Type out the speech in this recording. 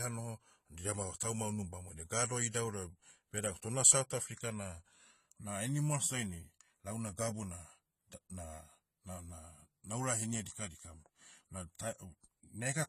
eha noho, diama tauma unubamodia. Gado idauda, beda toh na south africa na- na animals dainai, lau una gabu na, da- na- nana- naura henia dikadikam. Na ta- uh- negatai